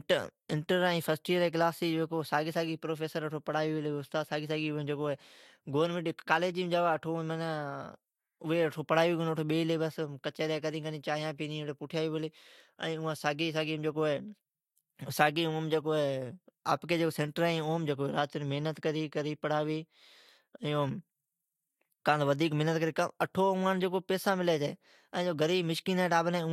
انٹر ائین پھسٹیر جی کلاس ھی اوی ساگی ساگی پروفیسر پڑھاوی پلی۔ ائین گورمیٹی کالیجیم جاوا تو اٹھو پرھاوی کونی، اٹھو بیلی ھی۔ بیلی ھی چانھیان پینی آوی بولی۔ ائین سگھی جکو ھی اپکی سینٹرام ڈاڈھی محنت کری پڑاوی چھی۔ کان تو اٹھو اوان پیسا ملی چھی، ائین جکو غریب مسکینا جین ٹابرین ھی